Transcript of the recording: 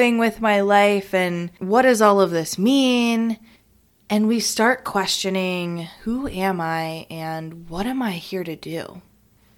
with my life and what does all of this mean? And we start questioning who am I and what am I here to do?